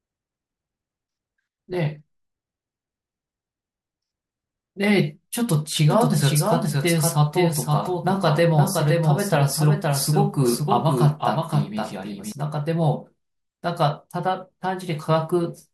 ねで、ちょっと違うんですが、使ってる砂糖とか、なんかでも、それ食べたらすごく、すごく甘かったっていうイメージがあります。なんかでも、なんか、ただ、単純に化学